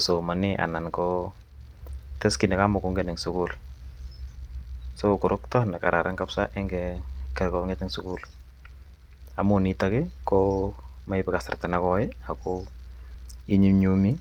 kosomane anan ko tes ki ne ka mukongen eng' sukul. So, korokta ko kerkong'iet ne kararan missing' eng' sukul amu nitok ko maipe kasarta ne koi ako inyumnyumi